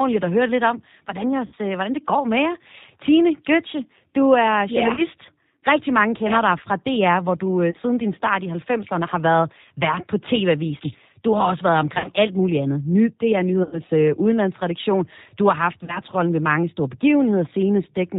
ordentligt og høre lidt om, hvordan jeres, hvordan det går med jer. Tine Gøtje, du er journalist. Yeah. Rigtig mange kender ja. dig fra DR, hvor du øh, siden din start i 90'erne har været vært på TV-avisen. Du har også været omkring alt muligt andet. Ny, det er nyhedernes øh, udenlandsredaktion. Du har haft værtsrollen ved mange store begivenheder, senest dækningen